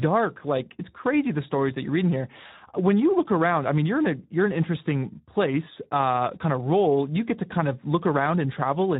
dark like it's crazy the stories that you're reading here when you look around i mean you're in a you're an interesting place uh, kind of role you get to kind of look around and travel